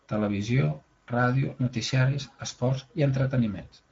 televisió, ràdio, noticiaris, esports i entreteniments,